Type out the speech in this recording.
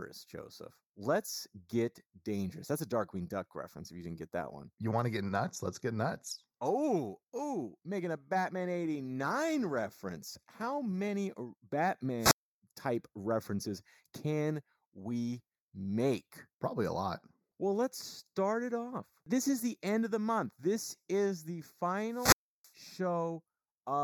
Joseph. Let's get dangerous. That's a Darkwing Duck reference if you didn't get that one. You want to get nuts? Let's get nuts. Oh, oh, making a Batman 89 reference. How many Batman type references can we make? Probably a lot. Well, let's start it off. This is the end of the month. This is the final show